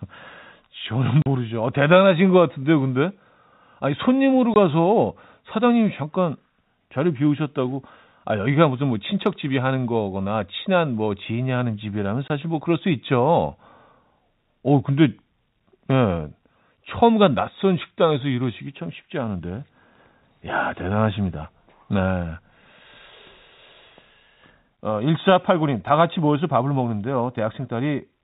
저는 모르죠. 아, 대단하신 것 같은데, 요 근데. 아니, 손님으로 가서 사장님이 잠깐 자리 비우셨다고, 아, 여기가 무슨 뭐 친척집이 하는 거거나 친한 뭐 지인이 하는 집이라면 사실 뭐 그럴 수 있죠. 어, 근데, 예. 처음 간 낯선 식당에서 이러시기 참 쉽지 않은데. 야 대단하십니다. 네. 어, 1489님, 다 같이 모여서 밥을 먹는데요. 대학생 딸이